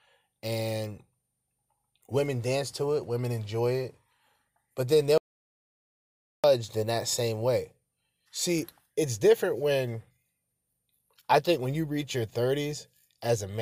And women dance to it, women enjoy it, but then they'll judged in that same way. See, it's different when I think when you reach your 30s as a